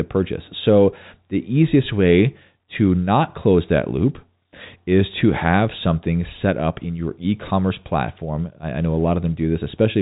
a purchase. So the easiest way to not close that loop is to have something set up in your e-commerce platform. I, I, know a lot of them do this, especially